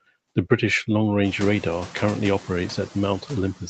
A British long range radar currently operates at Mount Olympus'